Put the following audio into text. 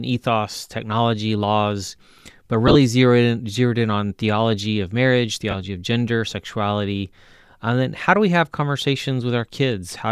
ethos, technology, laws, but really zeroed in, zeroed in on theology of marriage, theology of gender, sexuality. And then how do we have conversations with our kids? How